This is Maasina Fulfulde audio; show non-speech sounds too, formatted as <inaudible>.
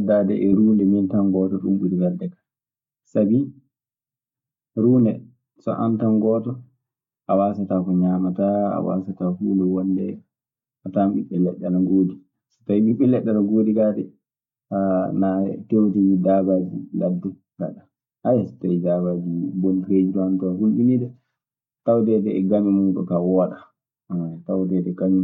heddaade e ruunde min tan gooto ɗun ɓuri welde. Sabi, ruunde, so aan tan gooto a waasata ko ñaamataa, a waasataa huunde wonde. A tawan ɓiɓɓe leɗɗe ana ngoodi, so tawii ɓiɓɓe leɗɗe ana ngoodi kaa dee. <hesitation> naa a tewtoyii daabaaji ladde. <hesitation> so tawii dabaaji bonɗi peeji duu ana ton, ana huliɓinii dee. Tawdeede e gaño muuɗun kaa wooɗaa. Tawdeede kañun